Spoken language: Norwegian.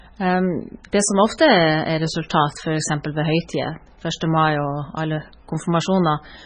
Det som ofte er resultat, for eksempel ved høytider, første mai og alle konfirmasjoner